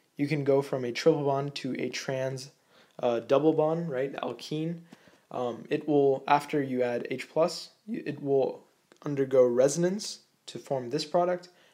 you can go from a triple bond to a trans uh, double bond, right, alkene. Um, it will, after you add H+, plus, it will undergo resonance to form this product,